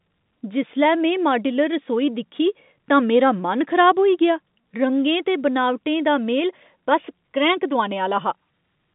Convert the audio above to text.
जिसलै में माड्यूलर रसोई दिक्खी तां मेरा मन खराब होई गेआ। रंगें ते बनावटें दा मेल बस क्रैंह्क दोआने आह्‌ला हा।